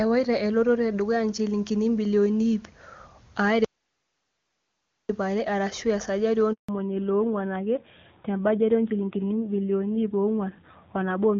ewa elototo e dukuya njilingini ibilioni iip are iip are, arashu esajati o ntomoni ile onguan ake te bajet o njilingini ibilioni iip onguan o nabo o